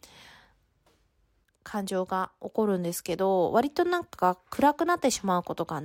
感情が起こるんですけど割となんか暗くなってしまうことが